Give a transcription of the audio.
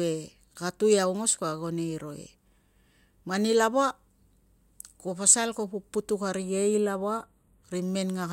katui aongos kapa ago nei roe. Mani lava ko pasal ko puputuk a ri ei lava, ri men ngakan